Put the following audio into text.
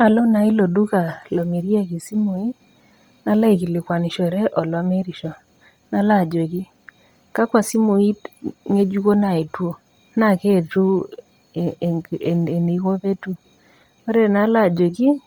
Alo naa ilo duka lomirieki isimui, nalo aikilikwanishore olomirusho, nalo ajoki, kakwa simui ng'ejuko network. Naa Kai aiko pee atum, ore naa nalo ajoki,